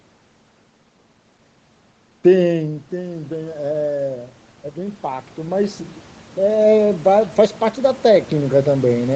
Tem, tem, bem, é, é do impacto, mas é, vai- faz parte da técnica também, né?